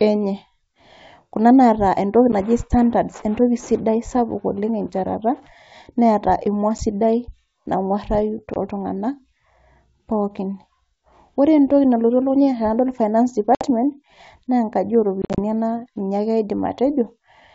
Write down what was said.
enye kuna naata entoki naji standards entoki sidai sapuk oleng enchetata neeta emua sidai nang'uarrayu toltung'anak pookin ore entoki nalotu elukunya ai tenadol finance department nenkaji oropiani ena ninye ake aidim atejo